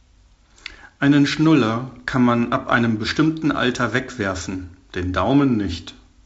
Einen Schnuller kann man ab einem bestimmten Alter wegwerfen, den Daumen nicht.